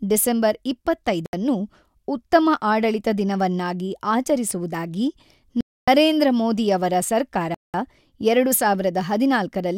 December ಇಪ್ಪತೈದನ್ನು ಉತ್ತಮ ಆಡಳಿತ ದಿನವನ್ನಾಗಿ ಆಚರಿಸುವುದಾಗಿ ನರೇಂದ್ರ ಮೋದಿಯವರ ಸರ್ಕಾರ ಎರಡು ಸಾವಿರದ ಹದಿನಾಲ್ಕರಲ್ಲಿ